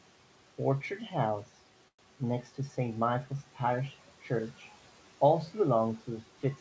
Orchard House, next to Saint Michael's parish church, also belonged to the